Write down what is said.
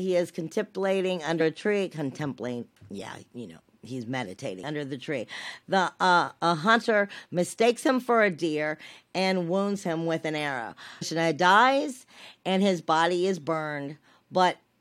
he is contemplating under a tree, contemplating, yeah, you know, he's meditating under the tree. The uh, a hunter mistakes him for a deer and wounds him with an arrow. Krishna dies, and his body is burned. But